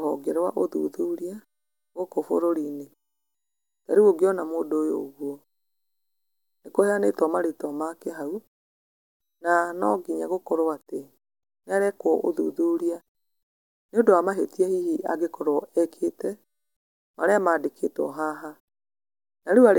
rũhonge rwa ũthuthuria gũkũ bũrũri-inĩ, narĩu ũngĩona mũndũ ũyũ ũguo, nĩ kũheyanĩtwo marĩtwa make hau, na nonginya gũkorwo atĩ, nĩarekwo ũthuthuria, nĩ ũndũ wa mahĩtia hihi angĩkorwo ekĩte, marĩa mandĩkitwo haha, na rĩu